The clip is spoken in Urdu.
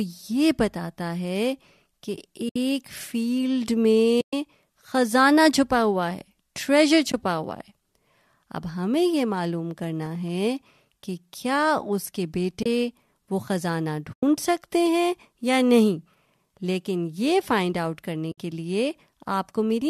یہ بتاتا ہے کہ ایک فیلڈ میں خزانہ چھپا ہوا ہے ٹریجر چھپا ہوا ہے اب ہمیں یہ معلوم کرنا ہے کہ کیا اس کے بیٹے وہ خزانہ ڈھونڈ سکتے ہیں یا نہیں لیکن یہ فائنڈ آؤٹ کرنے کے لیے آپ کو میری